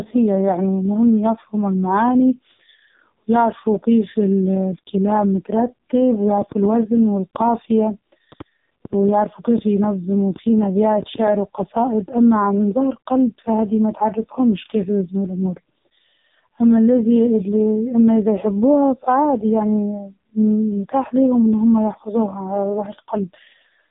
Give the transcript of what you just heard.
نعرف دروس الماضي، ونفهمو كيف وصلنا للي نحنا فيه اليوم، من غير التاريخ ما